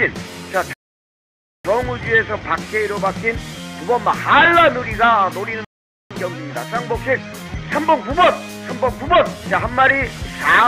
자 정우주에서 박해로 박힌 두번마할라누리가 노리는 경주입니다 쌍복식 3번 9번 3번 9번 자 한 마리